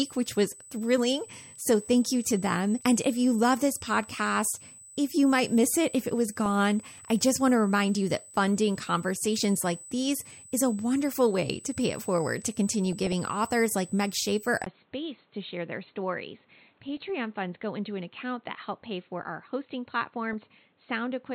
which was thrilling. So thank you to them. And if you love this podcast, if you might miss it if it was gone, I just want to remind you that funding conversations like these is a wonderful way to pay it forward to continue giving authors like Meg Shaffer a space to share their stories. Patreon funds go into an account that help pay for our hosting platforms, sound